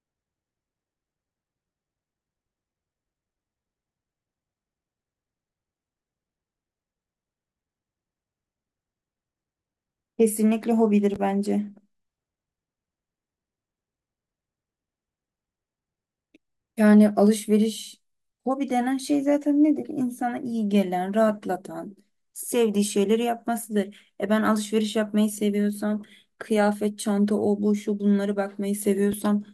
Kesinlikle hobidir bence. Yani alışveriş hobi denen şey zaten nedir? İnsana iyi gelen, rahatlatan, sevdiği şeyleri yapmasıdır. E ben alışveriş yapmayı seviyorsam, kıyafet, çanta, o bu şu bunları bakmayı seviyorsam